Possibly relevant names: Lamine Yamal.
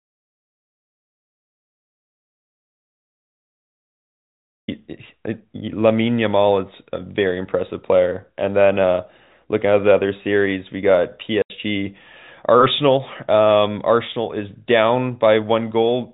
he, it, Lamine Yamal is a very impressive player. And then uh looking at the other series, we got PSG, Arsenal. Um, Arsenal is down by one goal